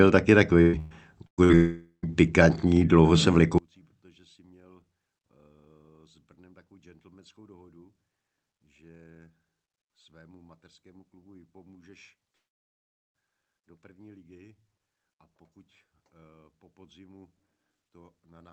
byl taky takový kuriózní, pikantní, dlouho se vlikoucí, protože si měl eh, s Brnem takovou gentlemanskou dohodu, že svému materskému klubu i pomůžeš k do první ligy a pokud eh, po podzimu to na návrat